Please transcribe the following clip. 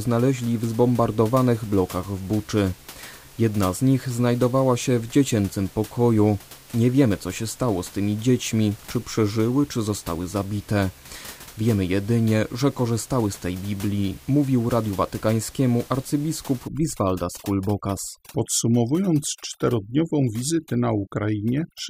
znaleźli w zbombardowanych blokach w Buczy. Jedna z nich znajdowała się w dziecięcym pokoju. Nie wiemy, co się stało z tymi dziećmi, czy przeżyły, czy zostały zabite. Wiemy jedynie, że korzystały z tej Biblii, mówił Radiu Watykańskiemu arcybiskup Wiswalda Skulbokas. Podsumowując czterodniową wizytę na Ukrainie,